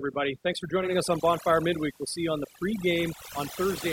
everybody. Thanks for joining us on Bonfire Midweek. We'll see you on the pregame on Thursday